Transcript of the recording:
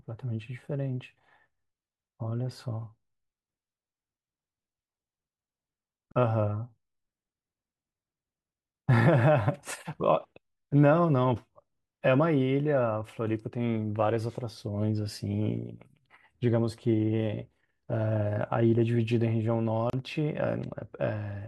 completamente diferente. Olha só. Aham. Ó, Não, não. É uma ilha, Floripa tem várias atrações, assim. Digamos que eh, a ilha é dividida em região norte, eh, eh,